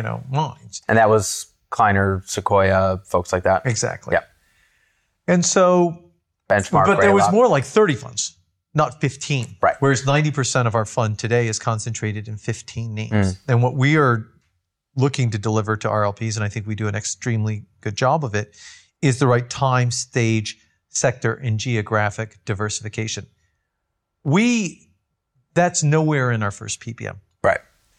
know minds. And that was Kleiner, Sequoia, folks like that. Exactly. Yeah. And so, Benchmark. but there was more like 30 funds, not 15. Right. Whereas 90% of our fund today is concentrated in 15 names. Mm. And what we are looking to deliver to RLPs, and I think we do an extremely good job of it, is the right time, stage, sector, and geographic diversification. We, that's nowhere in our first PPM. Right.